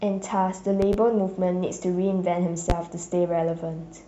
and thus the Labour Movement needs to reinvent themself to stay relevant